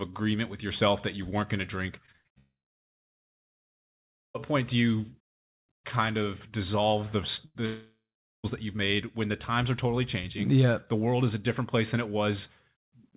agreement with yourself that you weren't going to drink point do you kind of dissolve the the that you've made when the times are totally changing? Yeah. The world is a different place than it was